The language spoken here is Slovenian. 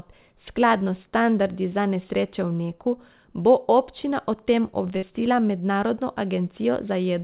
skladno s standardi za nesreče v Neku, bo občina o tem obvestila mednarodno agencijo za